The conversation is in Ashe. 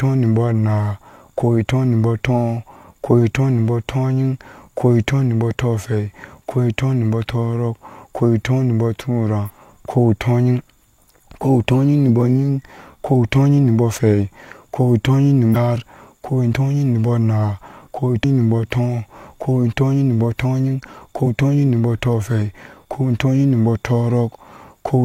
niyonda ikou itoo niyo tɔɔ ikou-itɔɔ-niyo tonyin iko itɔɔ tɔɔhwei ukou itɔɔ niyo tɔɔrɔɔk ikou itɔɔ niya turaa nukou utanyiŋ ukou utongin aiyo nyiŋ ukou utɔɔyiŋ niyohwei ukou untɔɔyiŋ taar ukou otɔɔnyin niyo naa, ukou utɔɔyin niyo tɔɔ ukou utɔɔyin niye turaa okou utɔɔhwei niyo hwei okou utɔɔwei nyo taar ukou